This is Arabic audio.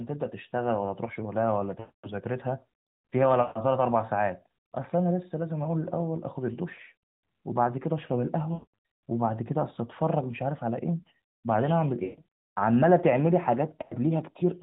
تبدا تشتغل ولا تروح شغلها ولا مذاكرتها فيها ولا ثلاث اربع ساعات اصل انا لسه لازم اقول الاول اخد الدش وبعد كده اشرب القهوه وبعد كده اصل اتفرج مش عارف على ايه بعدين اعمل عماله تعملي حاجات قبليها كتير